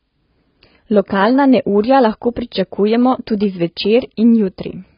Lokalna neurja lahko pričakujemo tudi zvečer in jutri.